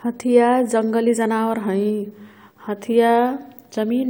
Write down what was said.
हथिया जङ्गली जनावर हैं। हथिया जमिनमे